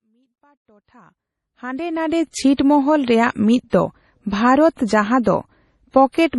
ᱢᱤᱫᱵᱟᱨ ᱴᱚᱴᱷᱟ ᱦᱟᱸᱰᱮ ᱱᱟᱰᱮ ᱪᱷᱤᱴ ᱢᱚᱦᱚᱞ ᱨᱮᱭᱟᱜ ᱢᱤᱫ ᱫᱚ, ᱵᱷᱟᱨᱚᱛ ᱡᱟᱦᱟᱸ ᱫᱚ ᱯᱚᱠᱮᱴ'